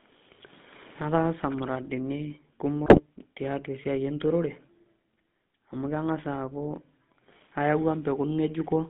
Ataasa muradini kumok tiatua esiai enturore amu kengas aaku ayau mpekun ngejuko